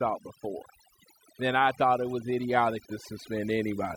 thought before. Then I thought it was idiotic to suspend anybody.